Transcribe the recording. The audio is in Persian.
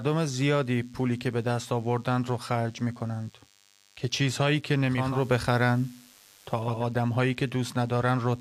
مردم زیادی پولی که به دست آوردن رو خرج می کنند که چیزهایی که نمیخوان رو بخرن تا آدمهایی که دوست ندارن رو